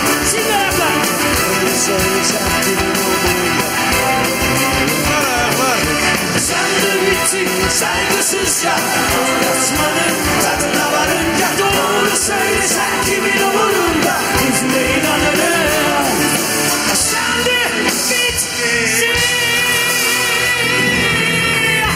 Sen de bittin, saygısız ya Osman'ın tadına varın